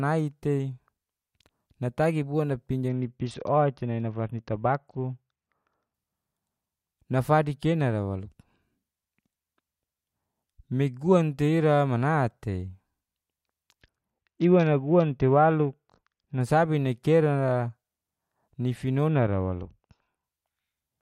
nai tei na tagi bua na pinjam nipis o ca na fas ni tabaku nafadik kena ra waluk me guan tei ira mana tei iwa na guan tei waluk nasabi nai kena ra nifinona ra waluk